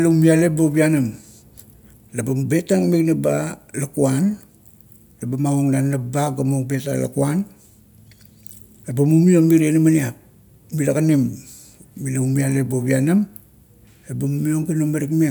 la umiale bo pianam. Laba betang migana ba lakuan, eba maong na nap ba ga muong betong lakuan, eba mumiong mirie inaminiap mila kanim, mila umiale bo pianam, eba mumiong ga nomarikmeng